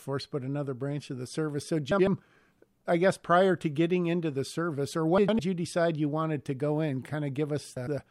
Force, but another branch of the service. So, Jim, I guess prior to getting into the service, or when did you decide you wanted to go in? Kind of give us the